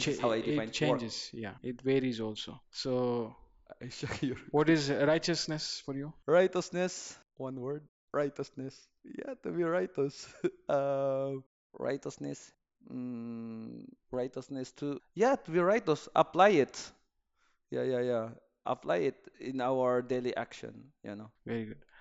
cha- is how I define it changes work. yeah it varies also so what is righteousness for you righteousness one word righteousness. Yeah, to be righteous. uh, righteousness. Mm, righteousness to yeah to be righteous apply it yeah yeah yeah apply it in our daily action you know very good